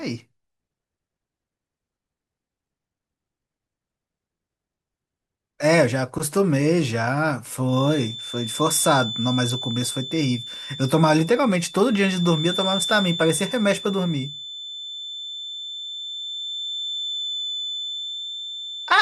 aí. É, eu já acostumei, já. Foi, foi forçado. Não, mas o começo foi terrível. Eu tomava literalmente todo dia antes de dormir, eu tomava Stamin, parecia remédio pra dormir.